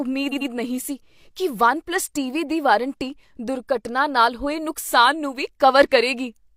ਉਮੀਦ ਨਹੀਂ ਸੀ ਕੀ ਵਨ ਪਲੱਸ ਟੀਵੀ ਦੀ ਵਾਰੰਟੀ ਦੁਰਘਟਨਾ ਨਾਲ ਹੋਏ ਨੁਕਸਾਨ ਨੂੰ ਵੀ ਕਵਰ ਕਰੇਗੀ